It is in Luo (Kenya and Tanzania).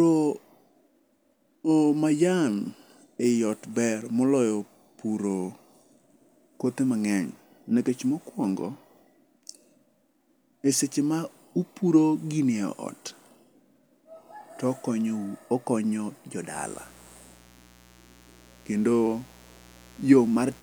Puro majan ei ot ber moloyo puro kothe mangeny nikech mokuongo, eseche ma ipuro gini e ot tokonyo u, okonyo jodala, kendo yo mar